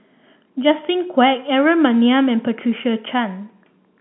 Justin Quek Aaron Maniam and Patricia Chan